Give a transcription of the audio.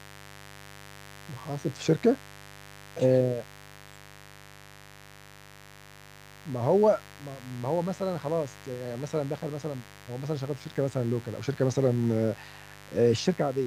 محاسب في شركه آه ما هو ما ما هو مثلا خلاص يعني مثلا دخل مثلا هو مثلا شغال في شركه مثلا لوكال او شركه مثلا آه، الشركه عاديه